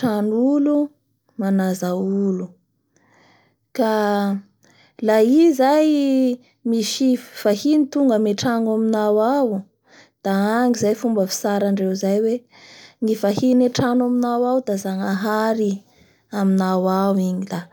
olo misy fomba fitsara ndreo zay hoe la eo misy olo antrano ao; antrangotenga ao